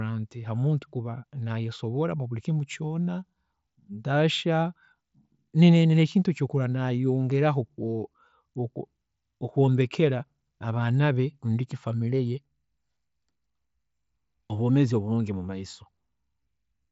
nti hamuntu kuba nayesobora muburi kintu kyoona, ntashya ne- ne- nekintu eki okurora nayeyongeraho okwo okwo okwombekera abaana be, rundi ki famire ye obwoomeezi oburungi bwomumaiso,